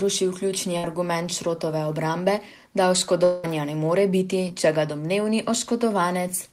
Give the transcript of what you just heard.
zrušil ključni argument Šrotove obrambe, da oškodovanja ne more biti, če ga domnevni oškodovanec,